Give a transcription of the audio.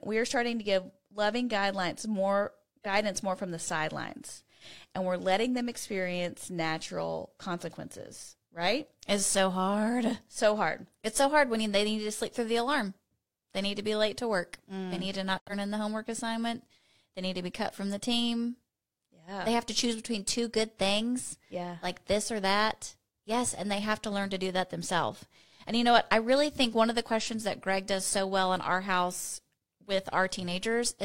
we are starting to give loving guidelines more guidance more from the sidelines. And we're letting them experience natural consequences, right? It's so hard. So hard. It's so hard when they need to sleep through the alarm. They need to be late to work. Mm. They need to not turn in the homework assignment. They need to be cut from the team. Yeah. They have to choose between two good things. Yeah. Like this or that. Yes, and they have to learn to do that themselves. And you know what? I really think one of the questions that Greg does so well in our house with our teenagers